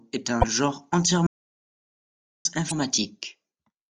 est un genre entièrement informatique.